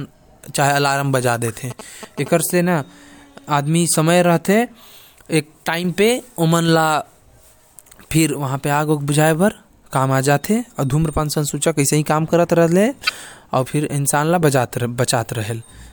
लगाथे।